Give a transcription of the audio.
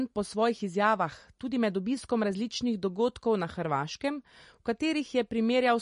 po svojih izjavah, tudi med obiskom različnih dogodkov na Hrvaškem, v katerih je primerjal